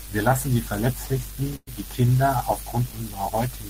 Wir lassen die Verletzlichsten, die Kinder, auf Grund unserer heutigen